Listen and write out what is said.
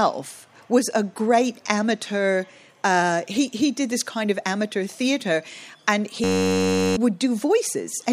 was a great amateur. Uh, he, he did this kind of amateur theater, and he would do voices, and